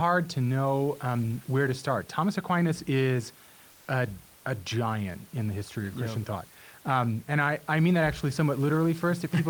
hard to know um, where to start. Thomas Aquinas is a a giant in the history of Christian yep. thought. Um, and I, I mean that actually somewhat literally first. If people